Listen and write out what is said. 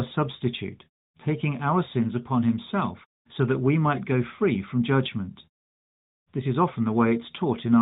substitute, taking our sins upon himself so that we might go free from judgment. This is often the way it's taught in our